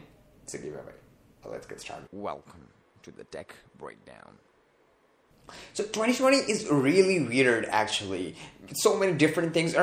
It's a giveaway. Let's get started. Welcome to the tech breakdown. So 2020 is really weird actually. So many different things are